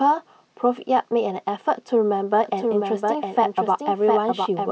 Prof yap made an effort to remember an interesting fact about everyone she